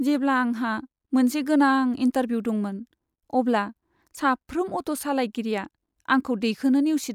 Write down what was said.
जेब्ला आंहा मोनसे गोनां इन्टारभिउ दंमोन, अब्ला साफ्रोम अट' सालायगिरिया आंखौ दैखोनो नेवसिदोंमोन।